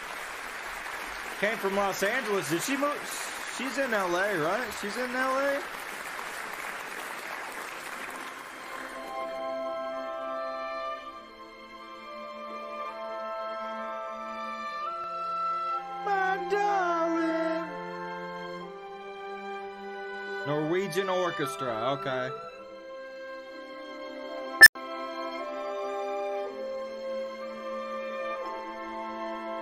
Came from Los Angeles. Did she move? She's in LA, right? She's in LA? Norwegian Orchestra, okay.